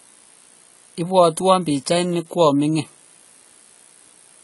Ibwotwo pichaini aa mining'